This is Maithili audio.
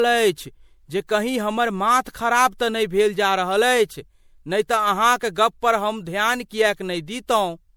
अछि जे कहीं हमर माथ खराब तँ नहि भेल जा रहल अछि, नहि तऽ अहाँक गप पर हम ध्यान किएक नहि दितहुँ?